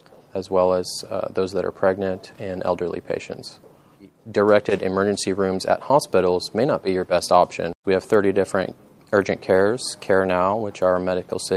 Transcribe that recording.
as well as uh, those that are pregnant and elderly patients directed emergency rooms at hospitals may not be your best option. We have 30 different urgent cares, Care Now, which are Medical